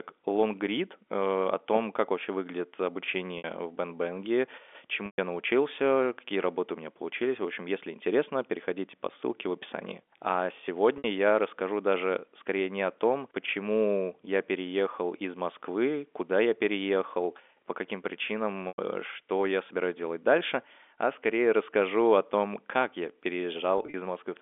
так, лонгрид э, о том, как вообще выглядит обучение в Бэнк-Бэнге, чему я научился, какие работы у меня получились. В общем, если интересно, переходите по ссылке в описании. А сегодня я расскажу даже скорее не о том, почему я переехал из Москвы, куда я переехал, по каким причинам, э, что я собираюсь делать дальше, а скорее расскажу о том, как я переезжал из Москвы,